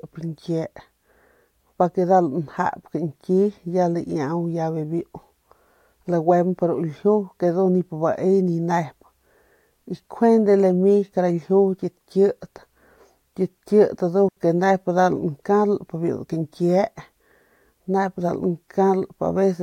nkie pakenda lanjap kañkiy nep nda lankalp aveces